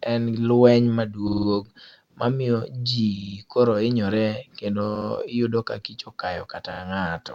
en lweny maduong', mamiyo ji koro hinyore kendo iyudo ka kich okayo kata ngáto.